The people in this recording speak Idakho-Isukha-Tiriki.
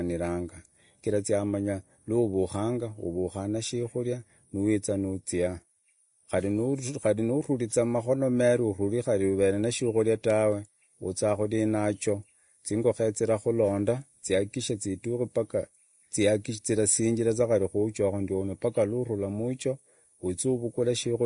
sichira tsiamanyaa. uvukhaa ne shekhulia niwitsia nutsiaa. khali nuli khali nururi tsaa makhono meruu uvere neshekhulia tawee. utsaa tsingokhuo tsilakhulondaa tsiakishee tsitushii mpaa. khalii khuchoo khulinduuno mpaka mwurula khuchoo. otsieuvukule shakhulia